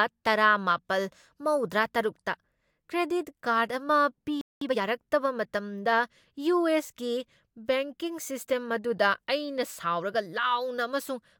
ꯇꯔꯥꯃꯥꯄꯜ ꯃꯧꯗ꯭ꯔꯥꯇꯔꯨꯛꯇ credit card ꯑꯃ ꯄꯤꯕ ꯌꯥꯔꯛꯇꯕ ꯃꯇꯝꯗ ꯌꯨ. ꯑꯦꯁ. ꯒꯤ ꯕꯦꯡꯀꯤꯡ ꯁꯤꯁꯇꯦꯝ ꯑꯗꯨꯗ ꯑꯩꯅ ꯁꯥꯎꯔꯒ ꯂꯥꯎꯅ ꯑꯃꯁꯨꯡ